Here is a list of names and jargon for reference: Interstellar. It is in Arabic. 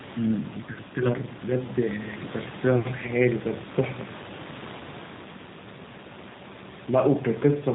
امم انترستيلر بجد انترستيلر خيالي بجد تحفه لا وكقصه